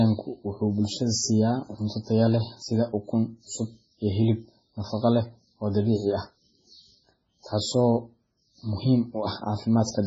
Dagiranku wuxuu bulshada siiya cunto tayo leh sida ukun cusub iyo hilib nafaqo leh oo dabiici ah, taas oo muhiim u ah caafimaadka